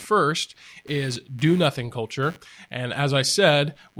first is do nothing culture. And as I said,